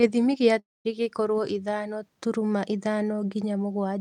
Gĩthimi gĩa gĩkorwo ithano turuma ithano nginya mũgwanja